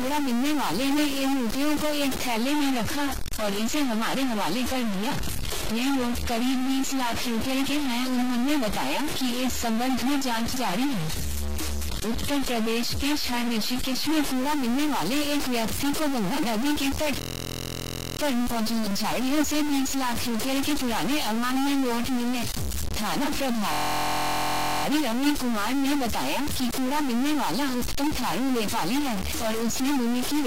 कूड़ा बिनने वाले ने इन रुपयों को एक थैले में रखा और इसे हमारे हवाले कर दिया ये नोट करीब 20 लाख रुपए के हैं उन्होंने बताया कि इस संबंध में जांच जारी है उत्तर प्रदेश के शहर ऋषिकेश में कूड़ा बिनने वाले एक व्यक्ति को गंगा नदी के तट पर मौजूद झाड़ियों से 20 लाख रुपए के पुराने अमान्य नोट मिले थाना प्रभारी रवि कुमार ने बताया कि कूड़ा बिनने वाला उत्तम थारू नेपाली है और उसने मुन्नी की